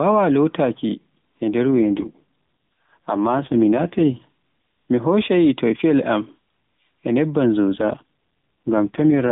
wawaa lotaaki e nder wendu, amma so naatai mi hoccai tofiyel am e nebban zoza, ngam to mi